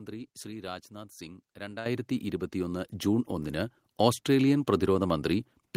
മന്ത്രി ശ്രീ രാജ്നാഥ് സിംഗ് രണ്ടായിരത്തി ഇരുപത്തിയൊന്ന് ജൂണ് ഒന്നിന് ഓസ്ട്രേലിയൻ പ്രതിരോധമന്ത്രി